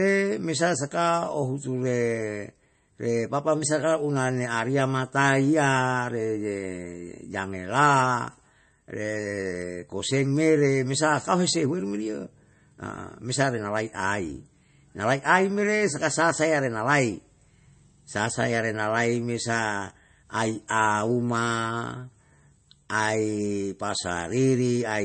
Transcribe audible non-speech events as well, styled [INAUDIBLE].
reire, mesa saka ohuture re papa me saka una ne ariya mataiya, re jangela, re koseng mere, mesa akau huse huen meri yo, [HESITATION] mesa ranalai ai, nalai ai mere saka sa saiya rena lai, sa saiya renlai mesa ai auma, ai pasariri,